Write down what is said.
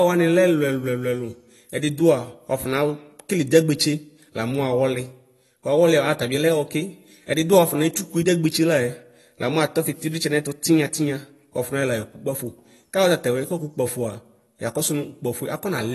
wani alɛ ɛlʋ ɛlʋ ɛlʋ edini dʋa wafɔna nekele ediyagbetse lamʋ wawɔli wawɔlia atabilɛ ke ɛdidu wɔfɔnetsʋ ediyagbetse layɛ lamʋ watɔfi itiblitsɛ nayɛtʋ tinya tinya wafɔnayɔɛ la yɔkʋ ʋkpafo kayɛ tatɛwɛ fayɔkʋ ʋkpafoa yakɔsʋ nʋ ʋkpafoe akɔna